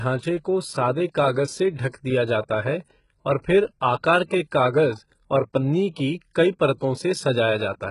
ढांचे को सादे कागज़ से ढक दिया जाता है और फिर आकार के कागज़ और पन्नी की कई परतों से सजाया जाता